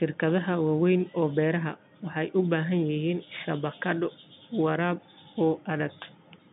Shirkadaha waaweyn ee beeraha waxay u baahan yihiin shabakado waraab oo adag.